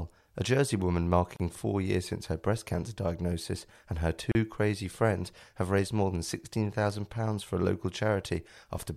a Jersey woman marking four years since her breast cancer diagnosis and her two crazy friends have raised more than £16,000 for a local charity after